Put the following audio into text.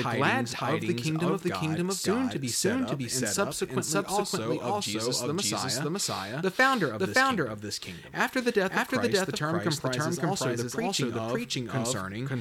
glad tidings of the kingdom of God, soon to be set up, and subsequently also of Jesus the Messiah, the founder of this kingdom after the death of Christ, the term comprises also the preaching of,